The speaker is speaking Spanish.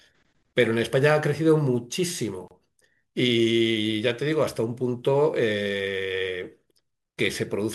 Pero en España ha crecido muchísimo y ya te digo, hasta un punto eh, que se produce